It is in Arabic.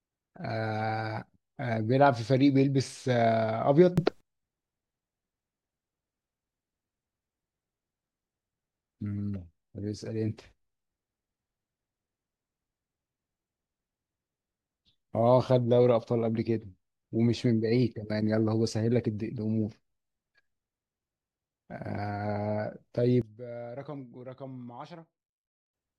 آه آه بيلعب في فريق بيلبس آه أبيض امم بيسأل أنت اه خد دوري أبطال قبل كده ومش من بعيد كمان يلا هو سهل لك الد- الأمور آه طيب آه رقم رقم 10